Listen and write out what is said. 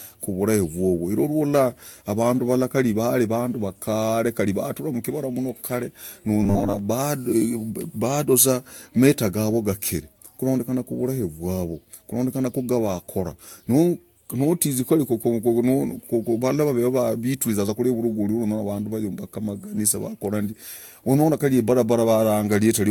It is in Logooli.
Kuvurahi vwovo. irwo rwola avandu vala kari vandu vakare kari vaturaa mkivara mno kare monyora bado za amita gavo gakiri korondekana kuvurahi vwavo, korondekana kugavakora nutizi kari ku ku vala vaveho viturizaza evorogoriira onyoraza kari ibarabara varanga ryita